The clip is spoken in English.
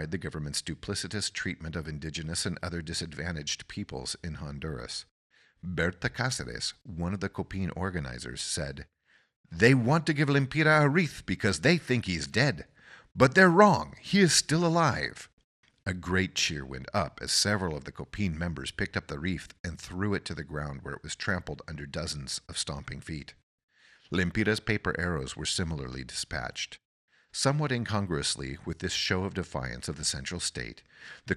the government's duplicitous treatment of indigenous and other disadvantaged peoples in Honduras. Berta Cáceres, one of the Copin organizers, said, They want to give Lempira a wreath because they think he's dead. But they're wrong. He is still alive. A great cheer went up as several of the Copine members picked up the wreath and threw it to the ground where it was trampled under dozens of stomping feet. Lempira's paper arrows were similarly dispatched. Somewhat incongruously with this show of defiance of the central state, the